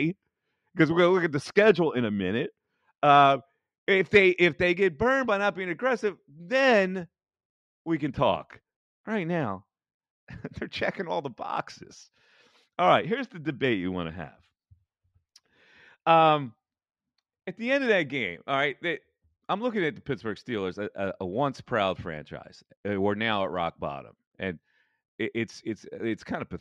because we're going to look at the schedule in a minute. Uh, if they if they get burned by not being aggressive, then we can talk. Right now, they're checking all the boxes. All right, here's the debate you want to have. Um, at the end of that game, all right, they, I'm looking at the Pittsburgh Steelers, a, a, once proud franchise. Eh, we're now at rock bottom and it's it's it's kind of